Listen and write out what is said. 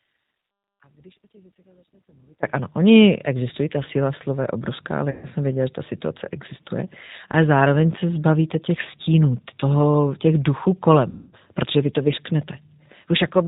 tak ano, oni existují, ta síla slova je obrovská, ale jsem věděla, že ta situace existuje. A zároveň se zbavíte těch stínů, toho, těch duchů kolem, protože vy to vyřknete. Už jakoby